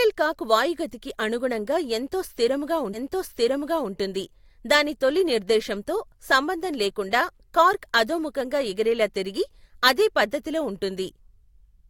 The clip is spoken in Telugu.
కాక్ వాయుగతికి అనుగుణంగా ఎంతో స్థిరముగా ఉంటుంది, దాని తొలి నిర్దేశంతో సంబంధం లేకుండా, కార్క్ అధోముఖంగా ఎగిరేలా తిరిగి, అదే పధ్ధతిలో ఉంటుంది.